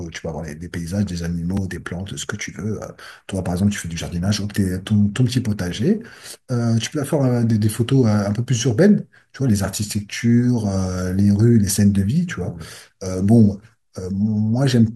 euh, tu peux avoir les- des paysages, des animaux, des plantes, ce que tu veux. Euh, toi, par exemple, tu fais du jardinage, ou t'es- ton, ton petit potager. Euh, tu peux faire euh, des, des photos euh, un peu plus urbaines, tu vois, les architectures, euh, les rues, les scènes de vie, tu vois. Euh, bon, euh, moi, j'aime